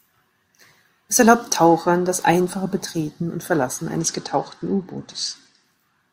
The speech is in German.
Es erlaubt Tauchern das einfache Betreten und Verlassen eines getauchten U-Bootes.